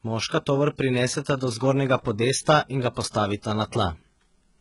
Moška tovor prineseta do zgornjega podesta in ga postavita na tla.